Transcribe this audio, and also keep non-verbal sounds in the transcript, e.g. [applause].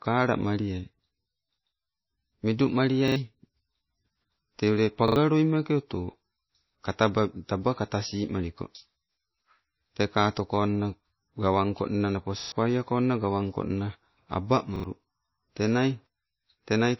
kalamoliai. Midu maliai, tei we pagaloi meke oto. Kato ba, taba kata simaliko. [noise] Tee katokonna gawangkonna nao sapaiako nna gawangkonna abamolu. Tenai, tenia